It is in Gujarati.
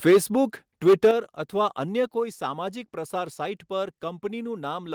ફેસબુક, ટ્વિટર અથવા અન્ય કોઈ સામાજિક પ્રસાર સાઈટ પર કંપનીનું નામ